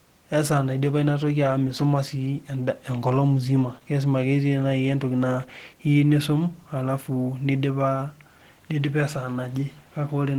osaa naidipa inatoki amu miisoma sii enkolong musima, lasima ake etii naii entoki niyeu niisum alafu neidipe saa naje, naaku ore